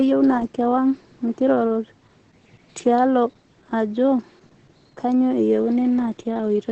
"Keyieu naa kewang nkirorot tialo ajoo kanyioo eyieuni naa tia oitoi.